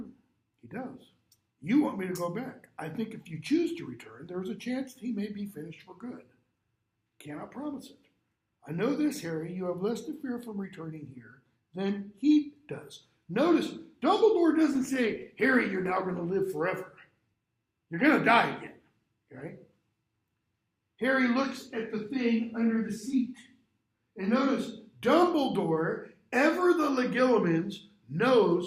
He does. You want me to go back. I think if you choose to return, there is a chance that he may be finished for good. Cannot promise it. I know this, Harry. You have less to fear from returning here than he does. Notice, Dumbledore doesn't say, Harry, you're now going to live forever. You're going to die again. Okay? Harry looks at the thing under the seat. And notice, Dumbledore, ever the Legilimens, knows